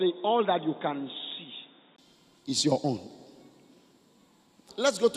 all that you can see is your own. Let's go to